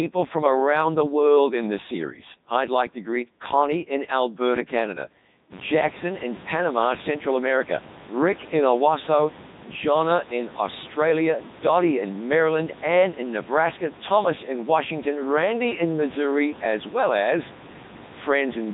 people from around the world in this series. I'd like to greet Connie in Alberta, Canada, Jackson in Panama, Central America, Rick in Owasso, Jonna in Australia, Dottie in Maryland, and in Nebraska, Thomas in Washington, Randy in Missouri, as well as friends in